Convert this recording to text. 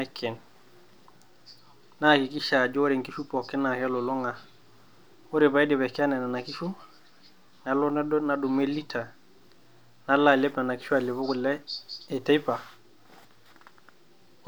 naiken naakikisha ajo kore inkishu pooki naake elulung'a. Ore paidip akikena nena kishu, nalo nadumu elita nalo alep nenakishu alepu kule e teipa,